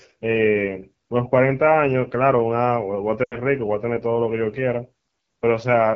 eh, los 40 años, claro, una, voy a tener rico, voy a tener todo lo que yo quiera, pero o sea,